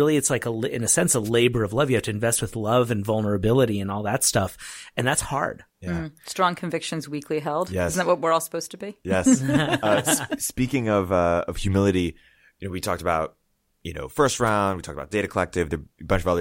really it's like a, in a sense, a labor of love. You have to invest with love and vulnerability and all that stuff. And that's hard. Yeah. Mm. Strong convictions weakly held. Yes. Isn't that what we're all supposed to be? Yes. uh, s- speaking of, uh, of humility, you know, we talked about, you know, first round, we talked about data collective, the bunch of others